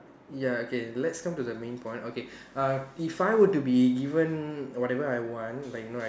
ya okay let's come to the main point okay uh if I were to be given whatever I want like you know